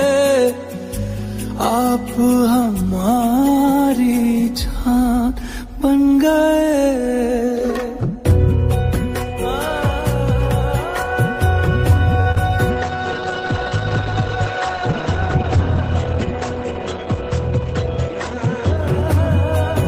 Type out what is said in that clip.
आप हमारी जान बन गए